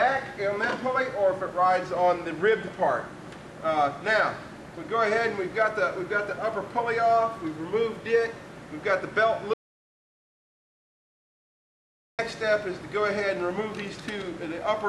back on that pulley or if it rides on the ribbed part. Uh, now, we go ahead and we've got, the, we've got the upper pulley off, we've removed it, We've got the belt next step is to go ahead and remove these two, uh, the upper